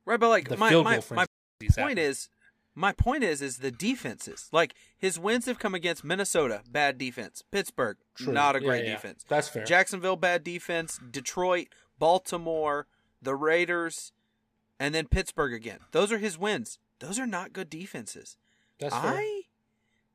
right. But like the my my, my point happened. is, my point is, is the defenses. Like his wins have come against Minnesota, bad defense. Pittsburgh, True. not a yeah, great yeah. defense. That's fair. Jacksonville, bad defense. Detroit, Baltimore, the Raiders, and then Pittsburgh again. Those are his wins. Those are not good defenses. That's fair. I,